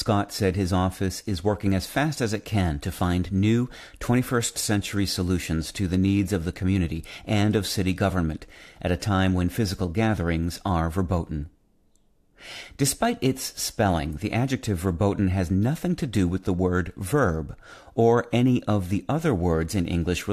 Scott said his office is working as fast as it can to find new 21st century solutions to the needs of the community and of city government at a time when physical gatherings are verboten. Despite its spelling, the adjective verboten has nothing to do with the word verb or any of the other words in English